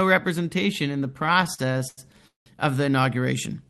representation in the process of the inauguration.